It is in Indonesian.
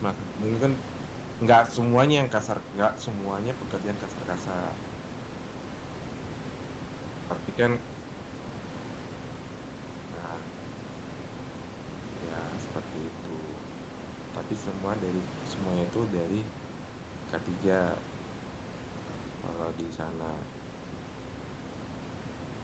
masukin kan nggak semuanya yang kasar, nggak semuanya pekerjaan kasar-kasar. Tapi kan nah, ya seperti itu. Tapi semua dari semuanya itu dari k tiga kalau di sana